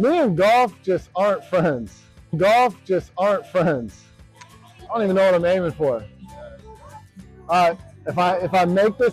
Me and golf just aren't friends. I don't even know what I'm aiming for. All right, if I if I make this